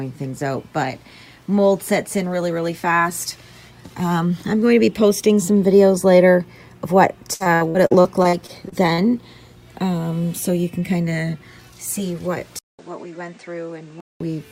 things out, but mold sets in really, really fast. Um, I'm going to be posting some videos later of what uh, what it looked like then, um, so you can kind of see what uh, what we went through and what we've